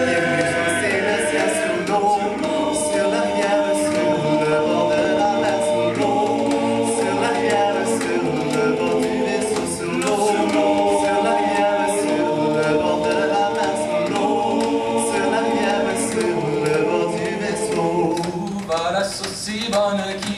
va la sauce bonne qu'il